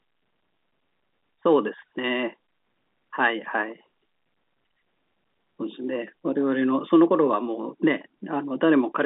そうですね。はいはい。そうですね。我々の、その頃はもうね、あの、誰も彼